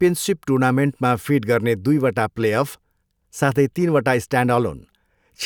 championship टुर्नामेन्टमा feed गर्ने दुईवटा प्लेअफ, साथै तिनवटा स्ट्यान्डअलोन,